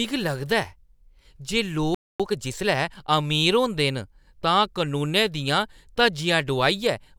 मिगी लगदा ऐ जे लोक जिसलै अमीर होंदे न तां कनूनै दियां धज्जियां डोआइयै